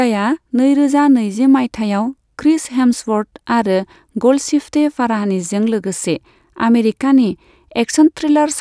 नैरोजा नैजि माइथायाव क्रिस हेम्सवर्थ आरो ग'ल्डशिफ्टे फाराहानिजों लोगोसे आमेरिकानि एक्सन थ्रिलार